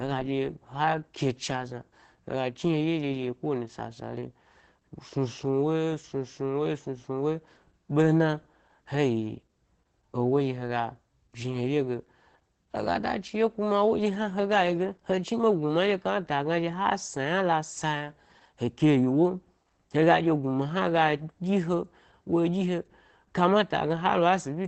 hega ɗye ha ko cha zna hega chni hedye ye ɗye ɗye ko wani sasal snusnu we snusnu we snusnu we, ɓe mana, heyi ewo ɗye hega jni he ɗye ge hegada chiye kuma ewo ɗye hna hega yi gen he chni ɓe gnuna ɗye kanata agna ɗye ha snayna la sa yna, he ke yi won, hega dye gnu hna ga ɗyi he wo ɗyi he, kanata agna ɗye ha lo asibiti